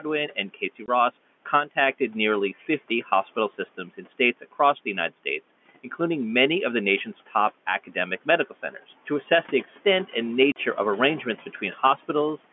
Brodwin and Casey Ross contacted nearly 50 hospital systems in states across the United States, including many of the nation's top academic medical centers, to assess the extent and nature of arrangements between hospitals